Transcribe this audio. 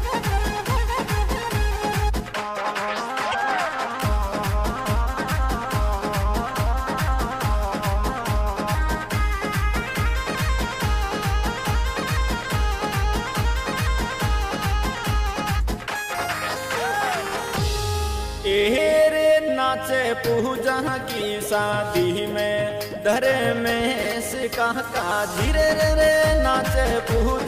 एहेरे नाचे पूजा की शादी में धरे में सिका का धीरे रे नाचे पूजा